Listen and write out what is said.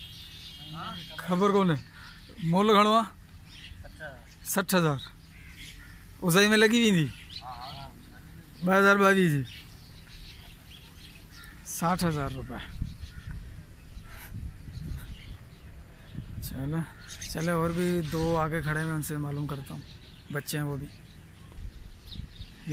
हाँ। खबर कौन है मोल घणो आहे अच्छा। सठि हज़ार उज़ाई में लॻी वेंदी ॿ हज़ार ॿावीह जी साठ हज़ार रुपया चलो चले और भी दो आगे खड़े हैं उनसे मालूम करता हूँ बच्चे हैं वो भी